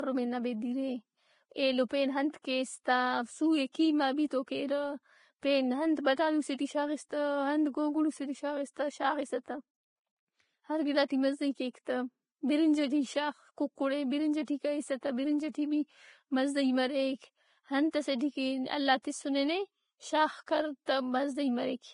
خرمین نا بیدیرئے۔ ایلو پین انت کیس تہ، سُوئے قیما بھی تو کیرہ۔ پین انت بٹالوسے ٹی شاغس تہ، انت گوگڑو سے ٹی شاغس تہ شاغسہ تہ۔ ہرا گِڑا ٹی مزہی کیک تہ۔ برنج ئٹی شاغ ککڑ ئے۔ برنج ئٹی کیسہ برنج ئٹی بھی مزہی مریک۔ انت ئسے ٹی کہ اللہ تِسُّنے نے شاغ کر تہ مزہی مریک۔